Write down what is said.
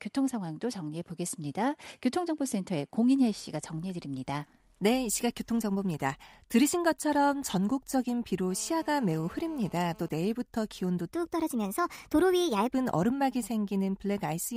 교통 상황도 정리해 보겠습니다. 교통정보센터의 공인혜 씨가 정리해 드립니다. 네, 시각 교통정보입니다. 들으신 것처럼 전국적인 비로 시야가 매우 흐립니다. 또 내일부터 기온도 뚝 떨어지면서 도로 위 얇은 얼음막이 생기는 블랙 아이스